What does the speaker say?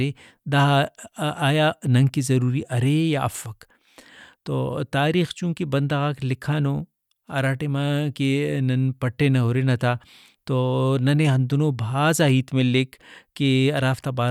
ارے دا آیا ننکہ ضروری ارے یا افک۔ تو تاریخ چونکہ بندغاک لکھانو ہراٹائما کہ نن پٹینہ ہُرنہ تا تو ننے ہندنو بھازا ہیت ملیک کہ ہرافتا